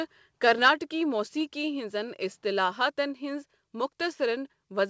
كرناٹكی موسیقی ہنزن اسطلاحاتن ہنز موختصرن